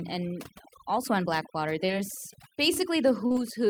and also on Black Water, there's basically the who's